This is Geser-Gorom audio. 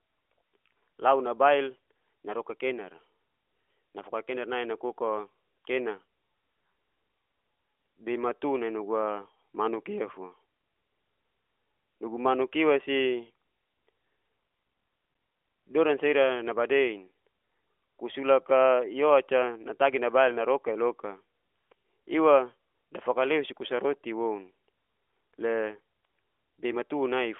lau nabail naroka kenara. Nafakawai nakuk'o kena bei matu nai nugu manuk iwa si dodan sa ira nabadein, kusulan iy'oca natagi nabail naroka'i loka, iwa dafakaleus i kusal roti woun le bai matu nai